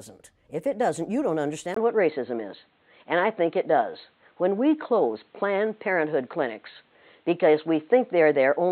doesn't. If it doesn't, you don't understand what racism is. And I think it does. When we close Planned Parenthood clinics because we think they're there only